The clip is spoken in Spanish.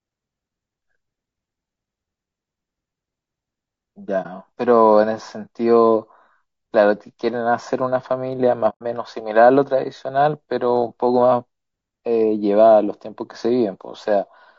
ya. Pero en ese sentido, claro, ti- quieren hacer una familia más o menos similar a lo tradicional, pero un poco más eh, llevada a los tiempos que se viven. pues, o sea,